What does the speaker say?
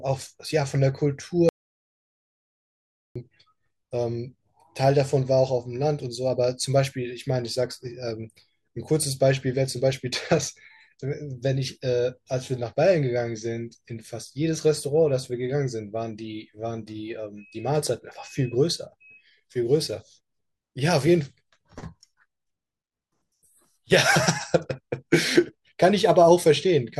auch, ja, von der Kultur, ähm, ähm, Teil davon war auch auf dem Land und so, aber zum Beispiel, ich meine, ich sag's, ähm, ein kurzes Beispiel wäre zum Beispiel das, wenn ich, äh, als wir nach Bayern gegangen sind, in fast jedes Restaurant, das wir gegangen sind, waren die, waren die, ähm, die Mahlzeiten einfach viel größer, viel größer. Ja, auf jeden Fall. Ja, Kann ich aber auch verstehen, kann